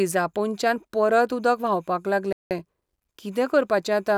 फ्रिजा पोंदच्यान परत उदक व्हांवपाक लागलें. कितें करपाचें आतां?